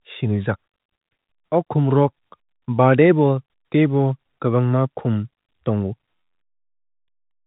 sinijak. O khum rok baade bo teibo kwbangma khum tongo